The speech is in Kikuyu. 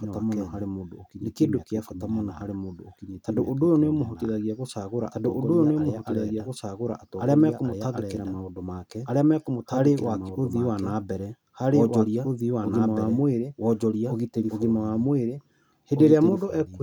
wa Kenya, nĩ kĩndũ gĩa bata mũno harĩ mũndũ ũkinyĩtie mĩaka ikũmi na ĩnana. Tondũ ũndũ ũyũ nĩ ũmũhotithagia gũcagũra atongoria arĩa arenda, aría makũmũtangĩkĩra na maũndũ make, harĩ waki, ũthii wa na mbere, wonjori, ũgima wa mwĩrĩ , ũgitĩri bũrũri-inĩ.